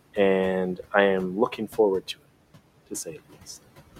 And I am looking forward to it, to say the least.